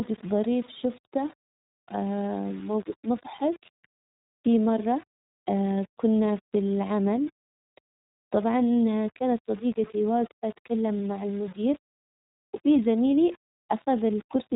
موقف ظريف شفته موقف مظحك فيه مرة كنا في العمل طبعا كانت صديقتي واقفة تكلم مع المدير وفي زميلي اخذ الكرسي